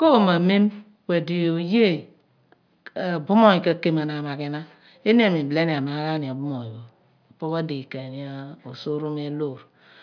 koo ma mem kue di ubumomy ka kenghan a magh a ni obumupho opo pho a dighi ken ni osoroma loor